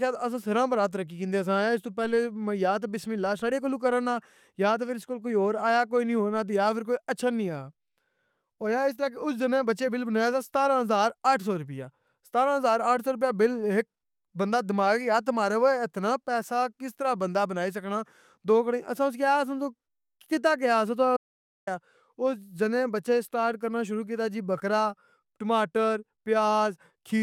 اساں سراں اپر ہاتھ رکھی کندے اساں اے اِس توں پہلے یا تہ بسملہ ساڈے کولوں کرن آ، یا تہ فر اِس کول کوئی ہور آیا کوئی نئ ہونا تہ یہ فر کوئی اچھن نئ آیا۔ ہویا اس طرح کہ اُس جنے بچّے بل بنایا سہ ستارہ ہزار آٹھ سو روپیہ، ستارہ ہزار آٹھ سو روپیہ بل ایک بندہ دماغ کی ہاتھ مارو ووئے اِتنا پیسہ کس طرح بندہ بنائی سکنا، دو گنی اساں اُسکی آخیا سان توں کتّا کے آ تہ اساں تو کیا، اُس جنے بچّے سٹارٹ کرنا شروع کیتا جی بکرا، ٹماٹر، پیاز،